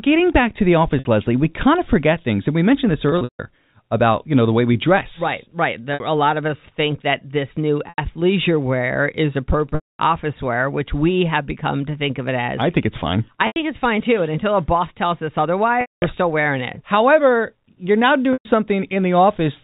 getting back to the office, Leslie, we kind of forget things. And we mentioned this earlier about, you know, the way we dress. Right, right. There, a lot of us think that this new athleisure wear is appropriate office wear, which we have become to think of it as. I think it's fine. I think it's fine too. And until a boss tells us otherwise, we're still wearing it. However, you're now doing something in the office